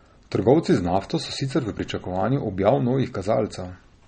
Trgovci z nafto so sicer v pričakovanju objav novih kazalcev.